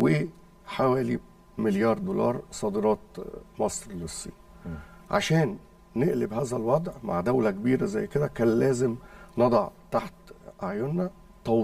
وحوالي مليار دولار صادرات مصر للصين عشان نقلب هذا الوضع مع دولة كبيرة زي كده كان لازم نضع تحت أعيننا